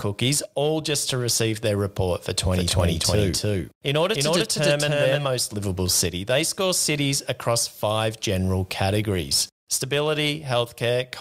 cookies, all just to receive their report for 2022. In order to determine their most livable city, they score cities across five general categories stability, healthcare,